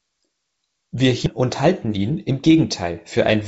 Wir hielten und halten ihn im Gegenteil für ein